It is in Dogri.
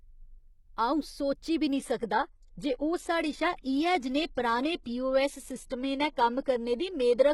अ'ऊ सोची बी निं सकदा जे ओह् साढ़े शा इ'यै जनेहे पराने पीओऐस्स सिस्टमें नै कम्म करने दी मेद